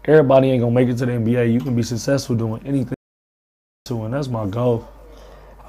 everybody ain't gonna make it to the NBA. You can be successful doing anything to, and that's my goal.